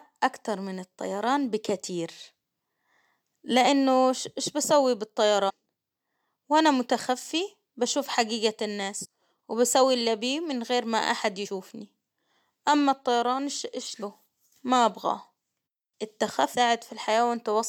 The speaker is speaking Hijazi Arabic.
اكتر من الطيران بكتير، لإنه اش- إيش بسوي بالطيران؟ وأنا متخفي بشوف حجيجة الناس، وبسوي اللي بيه من غير ما أحد يشوفني، أما الطيران اش -إشليبه ما أبغاه، التخفي يساعد في الحياة وإنت وسط